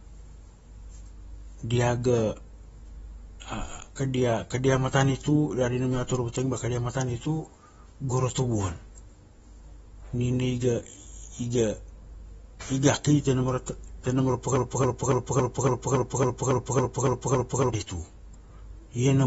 Diaga, kadia, kadia matanitu da ri nam iau tar vatangia ba kadia matanitu, go ra tubuan. Nina iga, iga, iga ki tanam ra, tanam ra pakan matanitu. Ia nam